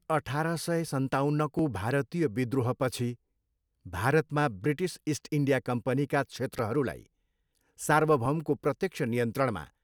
अठार सय सन्ताउन्नको भारतीय विद्रोहपछि, भारतमा ब्रिटिस इस्ट इन्डिया कम्पनीका क्षेत्रहरूलाई सार्वभौमको प्रत्यक्ष नियन्त्रणमा